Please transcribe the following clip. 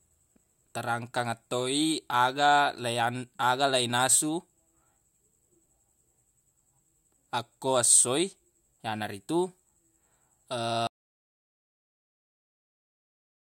Terangkangettoi aga leiyan- aga leinasu akko esso i yanaritu